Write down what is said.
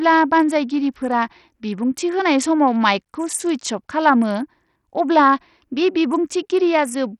बानजायगिरिफोरा बिबुंथि होनाय समाव माइकखौ सुइच अफ खालामो, अब्ला बे बिबुंथिगिरिया